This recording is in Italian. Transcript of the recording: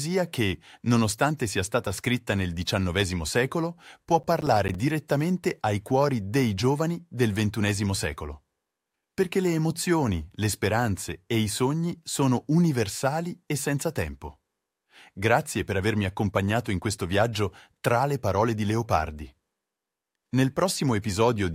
poesia che, nonostante sia stata scritta nel XIX secolo, può parlare direttamente ai cuori dei giovani del XXI secolo. Perché le emozioni, le speranze e i sogni sono universali e senza tempo. Grazie per avermi accompagnato in questo viaggio tra le parole di Leopardi. Nel prossimo episodio